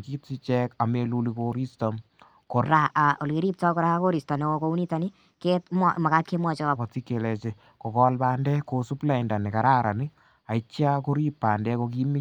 ichek ameluli koristo kora ole kiriptoi kora koristo ne oo kou nitoni ko makat kemwochi kobotik kelechi kokol bandek kosup lainda nekararan aityo korib bandek kokimekitu